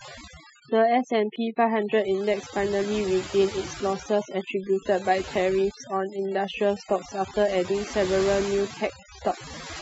the S and P Five Hundred Index finally regained its losses attributed by tariffs on industrial stocks after adding several new tech stocks